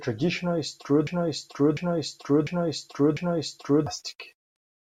traditional strudel elastic.